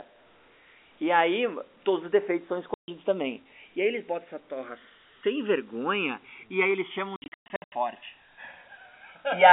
E aí, todos os defeitos são escondidos também. E aí eles botam essa torra sem vergonha, e aí eles chamam de café forte. E